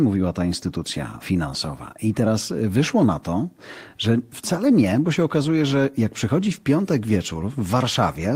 mówiła ta instytucja finansowa. I teraz y, wyszło na to, że wcale nie, bo się okazuje, że jak przychodzi w piątek wieczór w Warszawie,